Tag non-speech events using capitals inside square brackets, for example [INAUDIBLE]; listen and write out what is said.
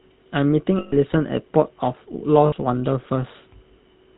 [NOISE] I'm meeting Alisson at Port of Lost Wonder first